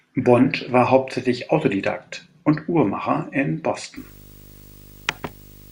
Bond war hauptsächlich Autodidakt und Uhrmacher in Boston.